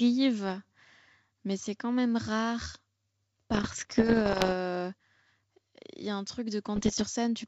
mais c'est quand même rare parce que il euh, y a un truc de quand tu es sur scène, tu